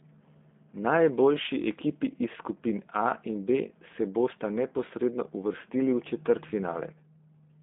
Najboljši ekipi iz skupin A in B se bosta neposredno uvrstili v četrtfinale.